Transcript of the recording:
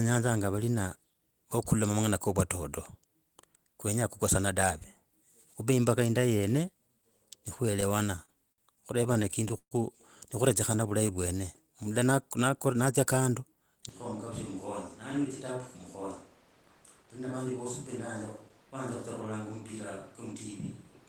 yanzanga valina vo kulomaloma mangana ko vwatoto kwenya kukosana dave, kube imbaga indayi yene ne kuelewana, kutevana kindu kurechekana vulahi vwene. Mundu natsia kando khumkalusie khumkhonye, nanyala taabu khumkhonye, valina vanje vosi khwayanza kuzia kilolanga mipira cha mu tv, mipira cha premier